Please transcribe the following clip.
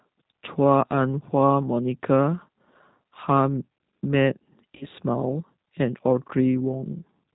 Chua Ah Huwa Monica Hamed Ismail and Audrey Wong